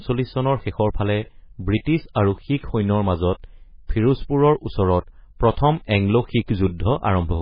চনৰ শেষৰ ফালে ব্ৰিটিছ আৰু শিখ সৈন্যৰ মাজত ফিৰোজপুৰৰ ওচৰত প্ৰথম এংলো-শিখ যুদ্ধ আৰম্ভ